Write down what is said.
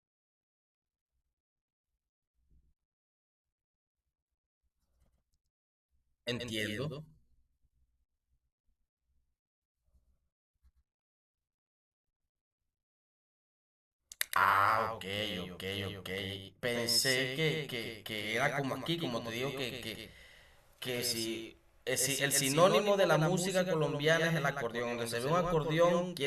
Entiendo. Ah, ok, ok, ok. Pensé que, que, que era como aquí, como te digo, que, que, que si, eh, si el sinónimo de la música colombiana es el acordeón. Donde se ve un acordeón